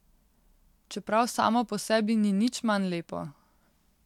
Čeprav samo po sebi ni nič manj lepo.